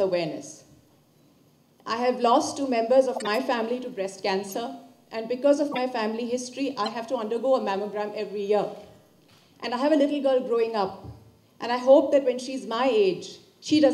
awareness. I have lost two members of my family to breast cancer, and because of my family history, I have to undergo a mammogram every year. And I have a little girl growing up. And I hope that when she's my age, she doesn't